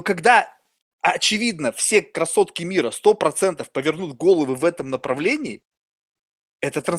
когда очевидно все красотки мира 100% повернут головы в этом направлении, эта